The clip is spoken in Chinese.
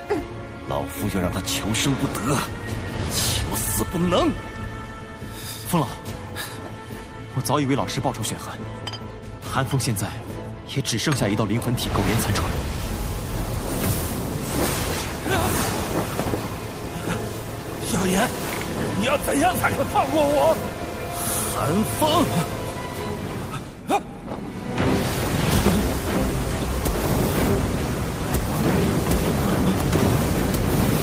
老夫要让他求生不得，求死不能。风老，我早已为老师报仇雪恨。寒风现在也只剩下一道灵魂体，苟延残喘。莫言，你要怎样才肯放过我？寒风。